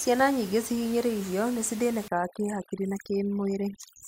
Ciana nyingĩ cihinyĩrĩirio nĩ cithĩnĩkaga kĩhakiri na kĩmwĩrĩ.